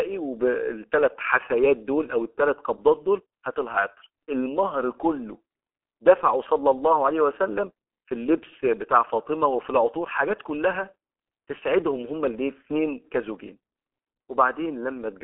وبالثلاث حثيات دول او الثلاث قبضات دول هات لها عطر المهر كله دفعه صلى الله عليه وسلم في اللبس بتاع فاطمه وفي العطور حاجات كلها تسعدهم هما الاثنين كزوجين وبعدين لما